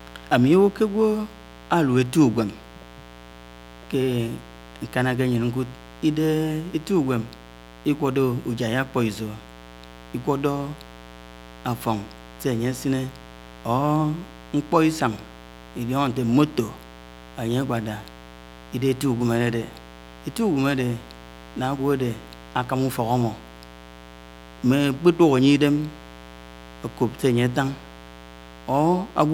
anw-09-P003. Ámi iwo̱ ḱe aǵwo̱ àlu ètti ùgwem kè nkànàkè àyen ńkud ídohe èti ugwem igino̱do̱ ujai akpo̱iso̱, igu o̱do̱ afo̱n śe ànye asine or nkpo̱ is̄an eti ugwem àde nah āgbuo̱ āde ākan̄a u̱fo̱k āmmo̱ mme ākpedúk ānye idēm àkop sé ànye átan or